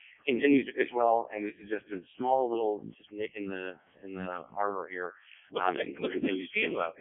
continues to pitch well, and this is just a small little just nick in the in the armor here. Look at um, the um, look at this game to, uh, pitch